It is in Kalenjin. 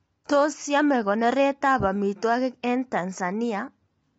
Tos yame konoret ab amitwogik eng Tansania